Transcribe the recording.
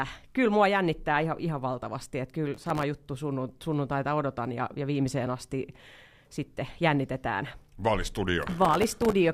kyllä mua jännittää ihan, ihan valtavasti, että kyllä sama juttu sunnu, sunnuntaita odotan ja, ja viimeiseen asti sitten jännitetään. Vaalistudio. Vaalistudio,